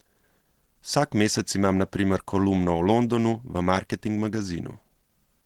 Vsak mesec imam na primer kolumno o Londonu v Marketing Magazinu.